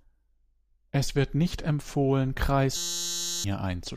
Es wird nicht empfohlen, Kreisstraßen hier